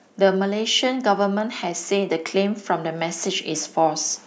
the Malaysian government has said the claim from the message is false